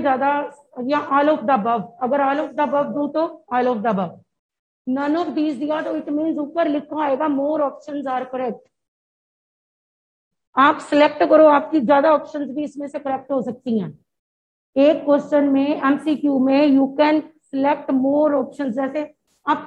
ज्यादा या all of the बब अगर ऑल ऑफ द बब दू तो all of the above none of these दिया तो इट मीन ऊपर लिखा आएगा मोर ऑप्शन आर करेक्ट आप सिलेक्ट करो आपकी ज्यादा ऑप्शन भी इसमें से करेक्ट हो सकती हैं एक क्वेश्चन में एमसीक्यू में you can select more option जैसे आप